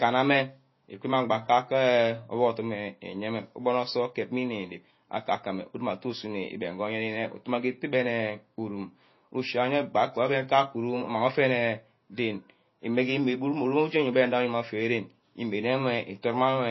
íkana me uku-mang bah kake obuck odome ísame ubana- nso ukep meh îne-nep. utuma usume íbend ke or îshi enebana eyack íshiene bana amang aven ke-ka-ke ren. l ume-ke eyack itu uguru abe amang affene ké rén. ímene ímerene